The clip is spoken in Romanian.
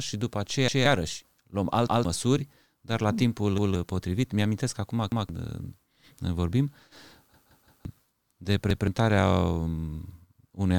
și după aceea iarăși luăm alte măsuri, dar la mhm. timpul uh, potrivit, mi-amintesc acum când uh, vorbim, de prezentarea um, unui